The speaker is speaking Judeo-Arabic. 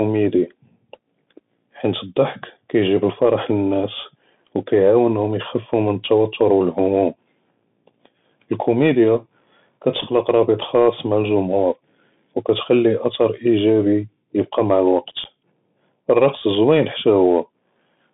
קומדי חית דחכּ כייג'יב לפרח לנאס וכיעאונهم יחפו מן תותאר ואלהמום, אלקומידיה כתחלעק ראביט חצאס מע אלג׳ומחור וכתכלי את׳ר איג׳אבי ייבקה מע אלווקת. אלרקץ זויין חתא הו